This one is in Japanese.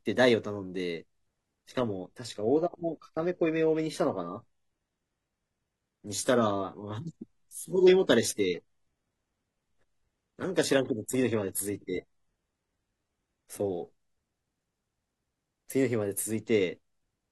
て大を頼んで、しかも、確かオーダーも固め濃いめ多めにしたのかなにしたら、もうすほど胃もたれして、なんか知らんけど次の日まで続いて、そう、次の日まで続いて、